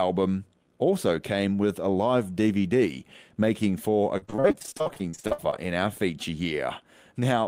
album also came with a live DVD, making for a great stocking stuffer in our feature year. Now,